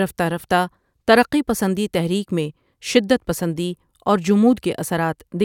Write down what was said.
رفتہ رفتہ ترقی پسندی تحریک میں شدت پسندی اور جمود کے اثرات